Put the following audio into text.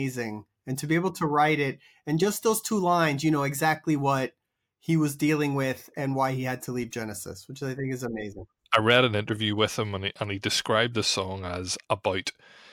amazing. And to be able to write it and just those two lines, you know exactly what he was dealing with and why he had to leave Genesis, which I think is amazing. I read an interview with him and he, and he described the song as about